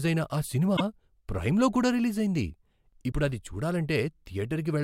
రిలీజైన ఆ సినిమా ప్రైమ్లో కూడా రిలీజైంది! ఇప్పుడు అది చూడాలంటే థియేటర్కి